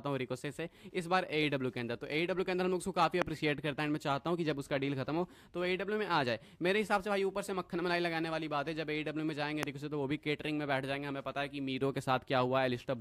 हूँ रिकोसे से इस बार ए e के अंदर तो ए के अंदर हम लोग उसको काफ़ी अप्रिशिएट करता है एंड मैं चाहता हूँ कि जब उसका डील खत्म हो तो ए में आ जाए मेरे हिसाब से भाई ऊपर से मक्खन मलाई लगाने वाली बात है जब ए में जाएंगे रिकोसे तो वो भी केटरिंग में बैठ जाएंगे हमें पता है कि मीरो के साथ क्या हुआ एलिस्टर